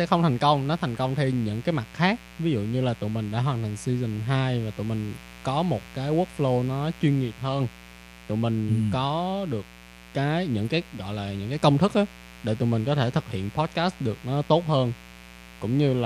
không thành công nó thành công theo những cái mặt khác ví dụ như là tụi mình đã hoàn thành season 2 và tụi mình có một cái workflow nó chuyên nghiệp hơn tụi mình ừ. có được cái những cái gọi là những cái công thức á để tụi mình có thể thực hiện podcast được nó tốt hơn cũng như